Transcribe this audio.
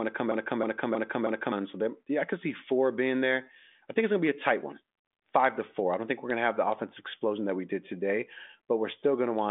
run. So they, yeah, I could see four being there. I think it's going to be a tight one, five to four. I don't think we're going to have the offense explosion that we did today, but we're still going to want